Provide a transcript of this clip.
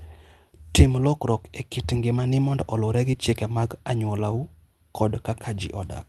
Tim lokruok e kit ngimani mondo oluwre gi chike mag anyuolau kod kaka ji odak.